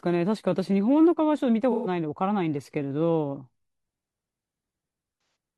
かね。確か私、日本の株はちょっと見たこないんでわからないんですけれど。